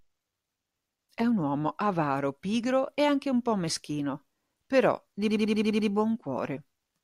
È un uomo avaro, pigro e anche un po' meschino, però di buon cuore.